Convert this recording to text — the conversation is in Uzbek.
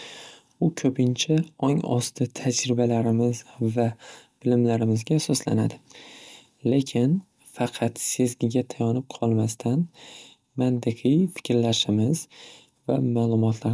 U ko'pincha ong osti tajribalarimiz va bilimlarimizga asoslanadi. Lekin faqat sezgiga tayanib qolmasdan mantiqiy fikrlashimiz va ma'lumotlarni